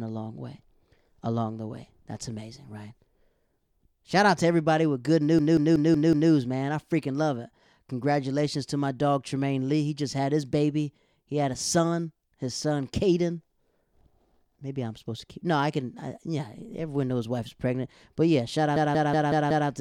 a long way. Along the way. That's amazing, right? Shout out to everybody with good news, man. I freaking love it. Congratulations to my dog, Tremaine Lee. He just had his baby. He had a son, his son, Caden maybe I'm supposed to keep. No, I can. I, yeah, everyone knows wife's pregnant. But yeah, shout out to